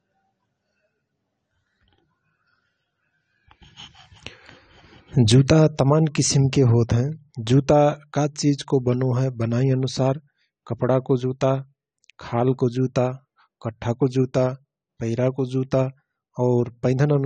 जुता तमान किसिमके होतहएं । जुत्ता का चिजको बनो हए बनाइअनुसार कपडा को जुता, खालको जुता, कट्ठा को जुता, पैराको जुता और पैधन